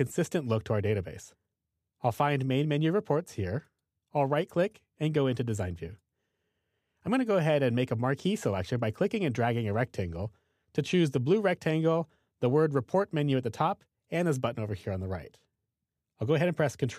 consistent look to our database. I'll find main menu reports here. I'll right click and go into design view. I'm going to go ahead and make a marquee selection by clicking and dragging a rectangle to choose the blue rectangle the word Report menu at the top, and this button over here on the right. I'll go ahead and press